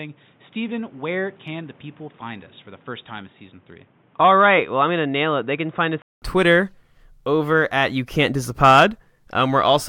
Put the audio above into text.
Stephen, where can the people find us for the first time in season three? All right. Well, I'm gonna nail it. They can find us on Twitter over at You Can't Disapod. Um, we're also